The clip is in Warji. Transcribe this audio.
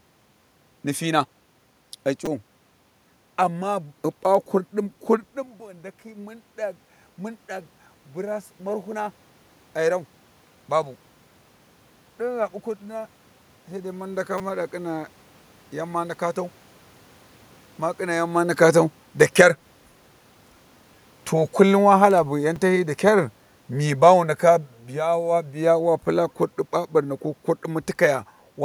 ni fina ai c'uwau, amma ghi p'a kurdin kurdin bu ghi ndaka mun ɗa mun ɗa bura marhuna ai rau, babu ɗi gha p'u kurdina sai dai mun ndaka mun ɗa khina yan ma ndaka tau, ya muna yan ma ndaka tau, daƙyar to kullum wa hala bu yantahyiyi dakyar meba wu ndaka gha wa biya wa pula kurdi ɓaɓurni ko mutikaya